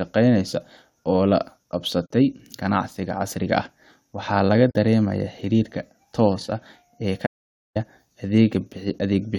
shaqeyneysa oo la qabsatay ganacsiga casriga ah. Waxaa laga dareemayaa xiriirka tooska ah ee u adeeg